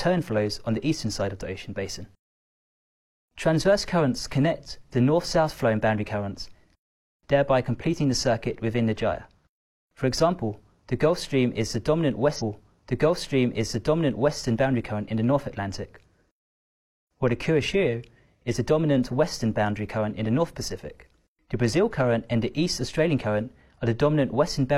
return flows on the eastern side of the ocean basin. Transverse currents connect the north-south flowing boundary currents, thereby completing the circuit within the gyre. For example, the Gulf Stream is the dominant western boundary current in the North Atlantic, or the Kuroshio is the dominant western boundary current in the North Pacific. The Brazil Current and the East Australian Current are the dominant western